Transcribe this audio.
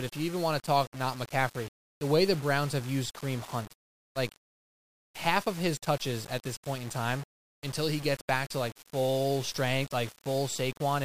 if you even want to talk not McCaffrey, the way the Browns have used Kareem Hunt, like half of his touches at this point in time, until he gets back to like full strength, like full Saquon,